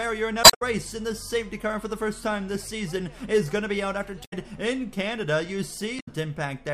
barrier and out race in the safety car for the first time this season is going to be out after in Canada. You see impact